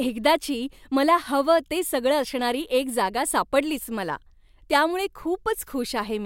एकदाची, मला हवं ते सगळं असणारी एक जागा सापडलीच मला, त्यामुळे खूपच खुश आहे